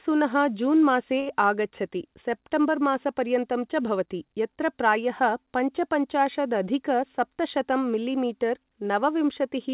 मानसूनः जूनमासे आगच्छति, सेप्टेम्बरमासपर्यन्तं च भवति, यत्र प्रायः पञ्चपञ्चाशदधिक सप्तशतं मिलि मीटर् नवविंशतिः.